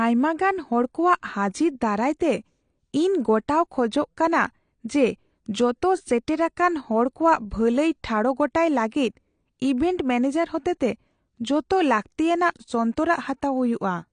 ᱟᱭᱢᱟᱜᱟᱱ ᱦᱚᱲᱠᱚᱣᱟᱜ ᱦᱟᱹᱡᱤᱨ ᱫᱟᱨᱟᱭᱛᱮ, ᱤᱧ ᱜᱚᱴᱟᱣ ᱠᱷᱚᱡᱚᱜ ᱠᱟᱱᱟ ᱡᱮ ᱡᱚᱛᱚ ᱥᱮᱴᱮᱨᱟᱠᱟᱱ ᱦᱚᱲ ᱠᱚᱣᱟᱜ ᱵᱷᱟᱹᱞᱟᱹᱭ ᱴᱷᱟᱲᱚ ᱜᱚᱴᱟᱭ ᱞᱟᱹᱜᱤᱫ ᱤᱵᱷᱮᱱᱴ ᱢᱮᱱᱮᱡᱟᱨ ᱦᱚᱛᱮᱛᱮ ᱡᱚᱛᱚ ᱞᱟᱹᱜᱛᱤᱭᱟᱱᱟᱜ ᱥᱚᱱᱛᱚᱨᱟᱜ ᱦᱟᱛᱟᱣ ᱦᱩᱭᱩᱜᱼᱟ ᱾